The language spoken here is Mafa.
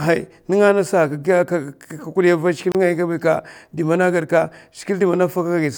hay, nènga ngasa aka kudi va zhigilè ngay bi, di man